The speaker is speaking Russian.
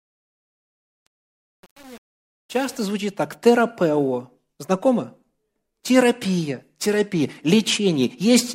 на котором написано апостольские писания, часто звучит так «терапео». Знакомо? Терапия, терапия, лечение. Есть